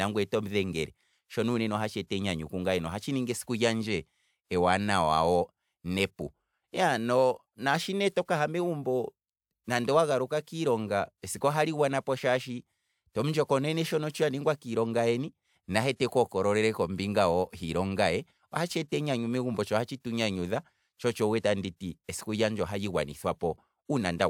nangweye otomu dhengele, shono uunene ohatshi eta enyanyu kungaye noha tshi ningi esiku lyandje ewanawa wo nepu, ya no naashi ne tokaha megumbo nande owagaluka kiilonga, esiku ohali gwanapo shaashi, tomu ndjokonene shono tsha ningwa kiilonga yeni, nahe teku hokololele wo kombinga hiilonga ye, ohatshi eta enyanyu megumbo tsho ohatshi tunyanyudha, tsho otsho wu wete ndati, esiku lyandje ohalyi gwanithwapo uuna nda